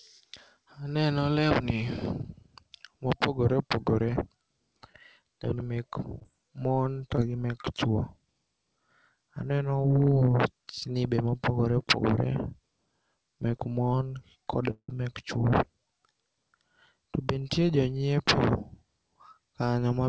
Aneno leuni mopogore opogore, mek mon to gi mek chuo. Aneno wuochni be mopogore opogore mek mon kod mek chuo. To be ntie jonyiepo kanyo